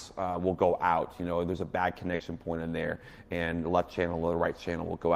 uh, will go out. You know, there's a bad connection point in there, and the left channel or the right channel will go